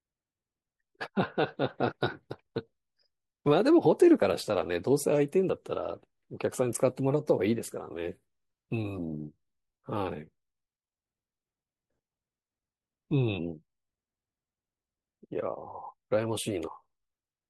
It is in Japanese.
まあでもホテルからしたらね、どうせ空いてんだったら、お客さんに使ってもらった方がいいですからね。うん、はい、うん。いやー、羨ましいな。